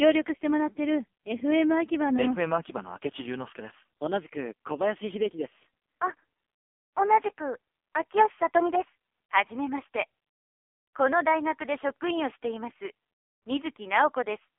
協力してもらってる FM 秋葉の。FM 秋葉の明智龍之介です。同じく小林秀樹です。あ、同じく秋吉里美です。はじめまして。この大学で職員をしています。水木直子です。